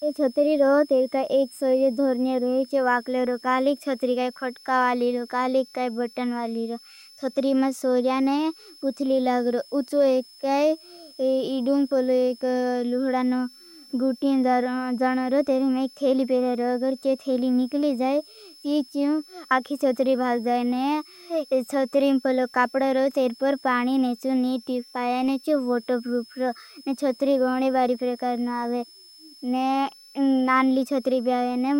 च्छतरी का एक सोर्य धरने रहे चे वाकल रहे। कालिक च्छतरी काई खटका वाली रहे। कालिक काई बटन वाली रहे च्छतरी। मां सोर्याने पुथली लाग रहे। उच्छो एक काई इडूंग पलो एक लुखडानो गुटीन जान रहे। तेरे में एक थेली पेरे रहे। अगर ते थेली निकली जाए। आखी च्छतरी भाग जाए। च्छतरी मां सोर्याने पुथली लाग रहे। तेरे